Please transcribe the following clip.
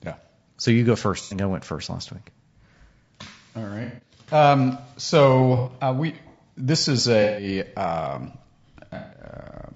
Yeah. So you go first. think I went first last week. All right. Um, so uh, we this is a, um, a,